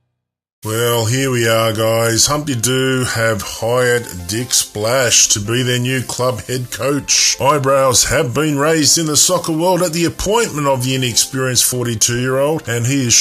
Well, here we are, guys. Humpty Doo have hired Dick Splash to be their new club head coach. Eyebrows have been raised in the soccer world at the appointment of the inexperienced 42 year old, and he is